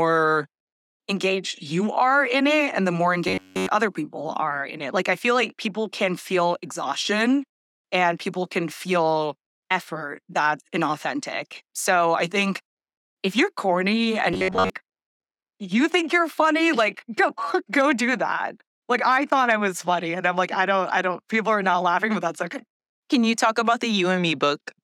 more engaged you are in it and the more engaged I think other people are in it. Like I feel like people can feel exhaustion and people can feel effort that's inauthentic. So I think if you're corny and you have like you think you're funny? Like, go go do that. Like I thought I was funny. And I'm like, I don't, I don't, people are not laughing, but that's okay. Can you talk about the Yu and Me book